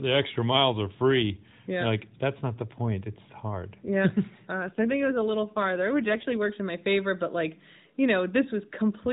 the extra miles are free." Yeah, like that's not the point. It's hard. Yeah. uh, so I think it was a little farther, which actually works in my favor. But like, you know, this was completely